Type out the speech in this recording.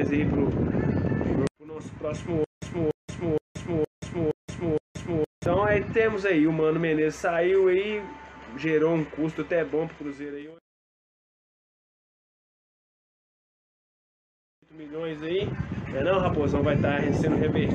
aí pro, nosso próximo Então, aí temos aí o Mano Menezes saiu aí, gerou um custo até bom pro Cruzeiro aí. milhões aí é não, Raposão vai estar tá sendo revertidos